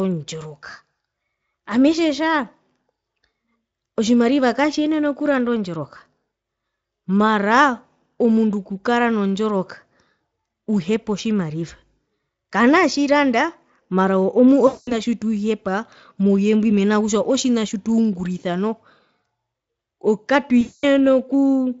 ondjoroka ami etjetjaa otjimariva katjiyenene okuranda ondjoroka mara omundu okukara nondjoroka uhepa otjimariva kanaa tjiranda mara tjituhepa mouye mbwi mena rokutja otjina tjitungurisa noho o katuyenene okuu